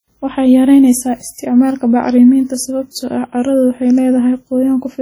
Waxay yaraynaysaa isticmaalka bacriminta sababtoo ah carradu waxay leedahay qoyaan ku